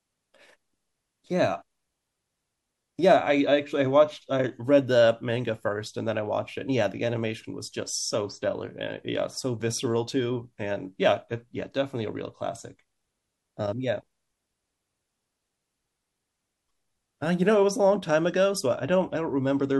Yeah. Yeah, I, I actually I watched I read the manga first and then I watched it. And yeah, the animation was just so stellar and yeah, so visceral too. And yeah, it, yeah, definitely a real classic. Um, yeah. Uh, you know, it was a long time ago, so I don't I don't remember there